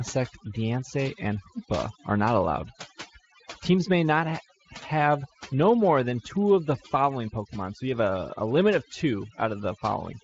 Genesect, Diancie, and Hoopa are not allowed. Teams may not ha- have no more than two of the following Pokemon. So you have a, a limit of two out of the following